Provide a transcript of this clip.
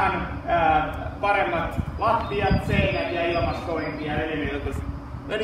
vähän paremmat lattiat, seinät ja ja öljy-